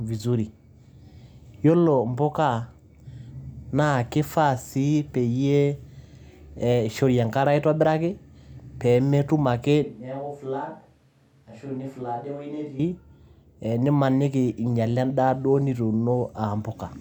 vizuri. Iyiolo impuka naa keifaa sii peyie eishori enkare aitobiraki, pee metum ake neaku flood ashu neiflooda ine weji netii, nimaniki einyae endaa duo nituuno aa impuka.